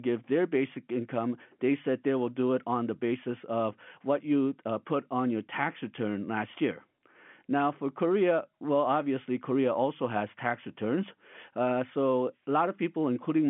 give their basic income, they said they will do it on the basis of what you uh, put on your tax return last year. Now, for Korea, well, obviously, Korea also has tax returns. Uh, so, a lot of people, including